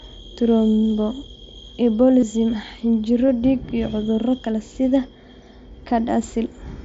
thromboembolism (xinjiro dhiig) iyo cuduro kale sida CADASIL.